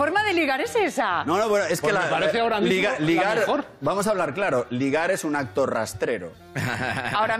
forma de ligar es esa? No, no, bueno, es que pues la. parece ahora mismo. ligar. mejor. Vamos a hablar claro. Ligar es un acto rastrero. ¿Ahora